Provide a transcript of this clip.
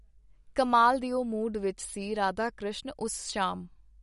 ਕਮਾਲ ਦਿਓ ਮੂਡ ਵਿਚ ਸੀ ਰਾਧਾਕ੍ਰਿਸ਼ਨ ਉਸ ਸ਼ਾਮ.